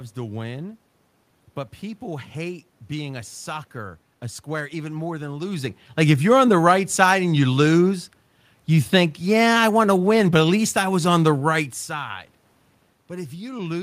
to win, but people hate being a sucker, a square, even more than losing. Like if you're on the right side and you lose, you think, yeah, I want to win, but at least I was on the right side. But if you